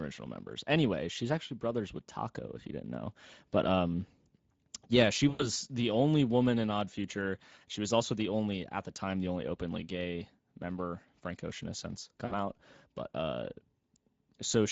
original members. Anyway, she's actually brothers with Taco, if you didn't know. But um, yeah, she was the only woman in Odd Future. She was also the only, at the time, the only openly gay member. Frank Ocean has since come out, but uh, so she